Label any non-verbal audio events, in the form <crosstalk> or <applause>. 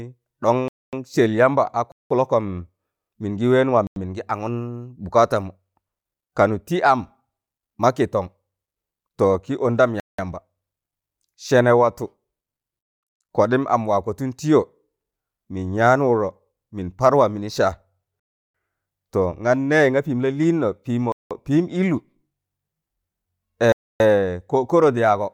don sẹl yamba a kọlọkom mịn gị wẹẹn waan mịn gị agun bukatamu kanụ tị am ma kịtọn to kị ọndam yamba sẹnẹ watụ koɗịm amụ waa kọtụn tịyọ mịn yaan wụdọ mịn par waam mịnị saa to ngan nẹẹ nga pịịm la lịịnọ pịịm ịlụ <hesitation> kọọ kọrọt yaagọ